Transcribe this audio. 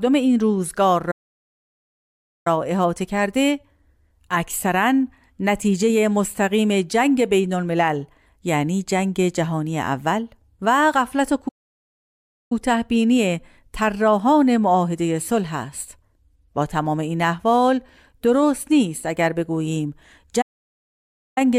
این روزگار را احاطه کرده اکثرا نتیجه مستقیم جنگ بین الملل یعنی جنگ جهانی اول و غفلت و کوتهبینی طراحان معاهده صلح است با تمام این احوال درست نیست اگر بگوییم جنگ